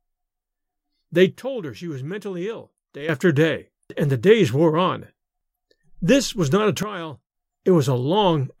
They told her she was mentally ill day after day, and the days wore on. This was not a trial, it was a long